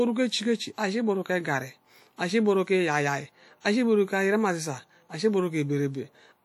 igburu ke echi ke echi aje ighuru gburu ge ngari aje igbu nke eyaeyai aje ogburu ge ari irem azak am shi igburu ghe ebere be